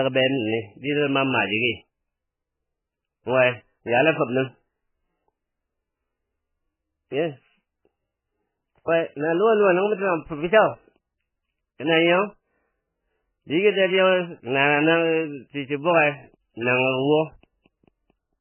gɔ bemnə ni, joulɔ nə maam maaji gi we yale fəb dəm yes na luwai luwai nəngɔ mə swilen fəbi so gə nanyi yo digɔ dadiyabɔ na na nanga ja Swi buge nangɔ wo